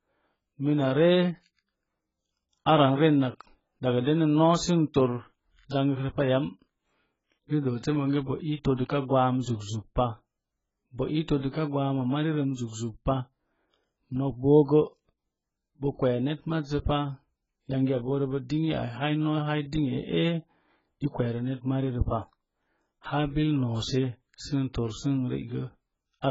mina ree ara n rennak daga dən n noo sə n tor zangkrə pa yam doose bonge boii todduka gwaam zuk zuk pa bo ii tooluka gwamma mari rəm zukzuk pa nok bo bo kwee net mazzə pa yangi boorə bo dingyi ai bon zi bo dingyi e ekwe net mari rə pa haa bil noose sən tor sən ri'ga